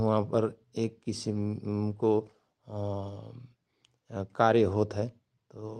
हुंआ पर एक किसिमको कार्य होत हय तओ